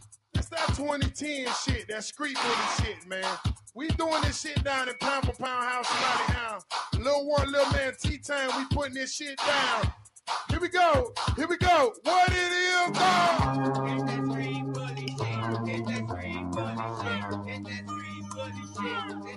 2010 shit, that street bully shit, man. We doing this shit down at Pound for Pound House right now. Little one, little man, T-Time we putting this shit down. Here we go, here we go. What it is, dog?